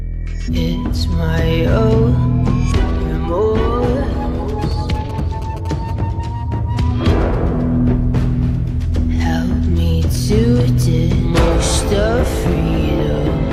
It's my own remorse. Help me to demolish the free.